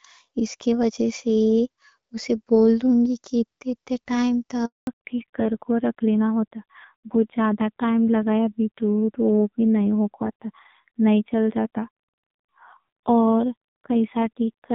اس کے وجہ سے اسے بول دوں گی کہ اتّتے اتّتے ٹائم تک ٹھیک کر کے رکھ لینا ہوتا۔ وہ زیادہ ٹائم لگایا بھی تو وہ بھی نہیں ہو پاتا، نہیں چل جاتا۔ اور کیسا ٹھیک